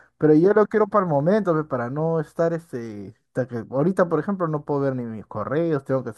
Pero yo lo quiero para el momento, pues, para no estar este, hasta que ahorita, por ejemplo, no puedo ver ni mis correos, tengo que